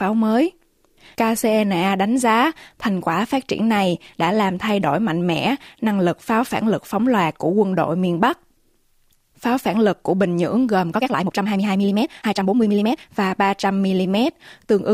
pháo mới. KCNA đánh giá thành quả phát triển này đã làm thay đổi mạnh mẽ năng lực pháo phản lực phóng loạt của quân đội miền Bắc. Pháo phản lực của Bình Nhưỡng gồm có các loại 122mm, 240mm và 300mm, tương